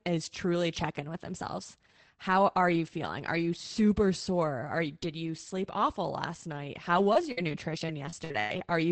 is truly check in with themselves. How are you feeling? Are you super sore? Are you, did you sleep awful last night? How was your nutrition yesterday? Are you